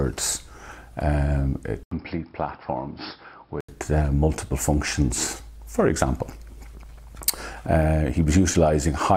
um, complete platforms with uh, multiple functions. For example, uh, he was utilizing